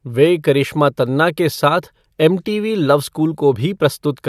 वे करिश्मा तन्ना के साथ MTV love school को भी प्रस्तुत